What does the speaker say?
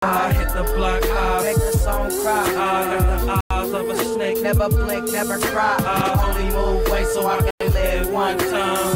I hit the block high, make the song cry. I like the eyes of a snake, never blink, never cry. I only move way so I can live one time.